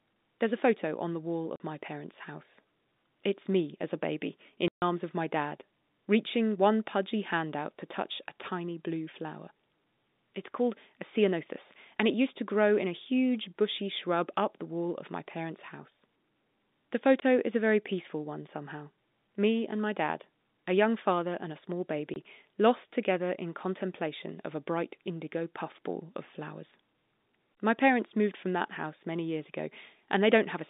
There's a photo on the wall of my parents' house. It's me as a baby, in arms of my dad, reaching one pudgy hand out to touch a tiny blue flower. It's called a ceanothus, and it used to grow in a huge bushy shrub up the wall of my parents' house. The photo is a very peaceful one somehow. Me and my dad, a young father and a small baby, lost together in contemplation of a bright indigo puffball of flowers. My parents moved from that house many years ago, and they don't have a